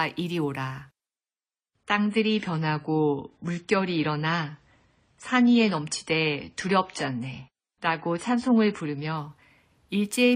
이리 오라. 땅들이 변하고 물결이 일어나 산 위에 넘치되 두렵지 않네. 라고 찬송을 부르며 일제의